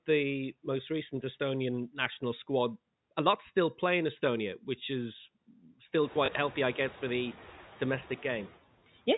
the most recent Estonian national squad a lot still play in Estonia, which is still quite healthy, I guess, for the domestic game. Yes,